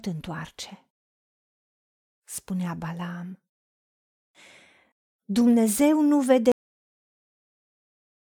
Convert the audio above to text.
întoarce. Spunea Balaam. Dumnezeu nu vede